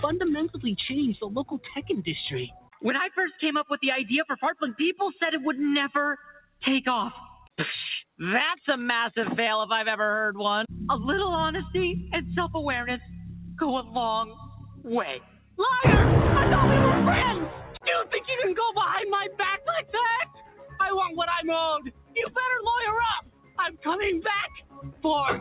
fundamentally changed the local tech industry. When I first came up with the idea for Fartblink, people said it would never take off. That's a massive fail if I've ever heard one. A little honesty and self-awareness go a long way. Liar! I thought we were friends! You think you can go behind my back like that? I want what I'm owed! you better lawyer up! I'm coming back for